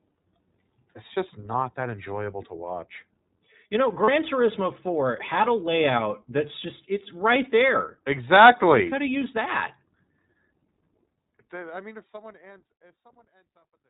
It's just not that enjoyable to watch. You know, Gran Turismo Four had a layout that's just it's right there. Exactly. Could have used that. I mean, if someone ends if someone ends up in the